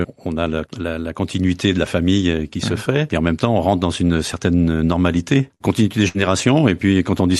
on a la, continuité de la famille qui se fait. Et en même temps, on rentre dans une certaine normalité, continuité des générations. Et puis, quand on